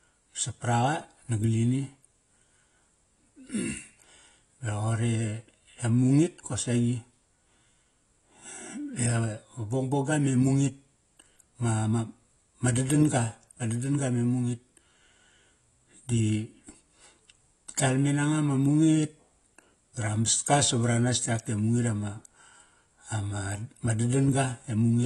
Sapraqa nagal ini. Ba roqor e, e mungit. Ma, ma, ma dangdang. Ma dadan-ga me mung it. Di ti talme nanga ma mungit ba ramska savar anas yak e mungit i ama, ama ma dadan-ga e mungit.